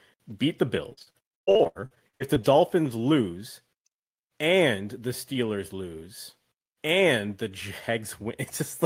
beat the Bills, or if the Dolphins lose, and the Steelers lose, and the Jags win. It's just